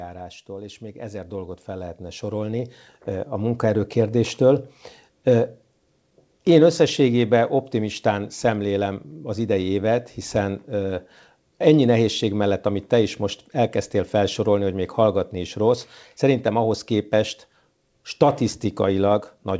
időjárástól, és még ezer dolgot fel lehetne sorolni a munkaerő kérdéstől. Én összességében optimistán szemlélem az idei évet, hiszen ennyi nehézség mellett, amit te is most elkezdtél felsorolni, hogy még hallgatni is rossz, szerintem ahhoz képest statisztikailag nagyon